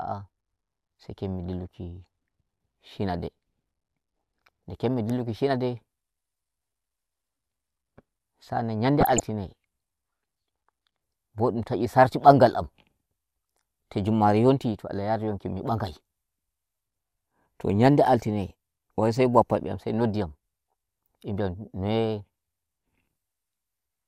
sa'a sai kemmi dulluki shinade, nde kemmi dulluki shinade sa'an nan nyande altine bo dum tayi sarti mbangal am to jumare yonti, to Allah yari yonki mi mbagai. To nyande altine wai sai bappa be am sai noddi yam ɓe mbi yam noye